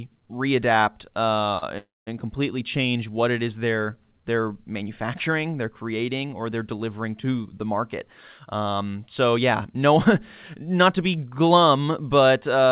readapt uh, and completely change what it is they're they're manufacturing, they're creating, or they're delivering to the market. Um, so yeah, no, not to be glum, but uh,